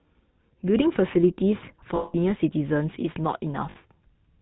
building facilities for senior citizens is not enough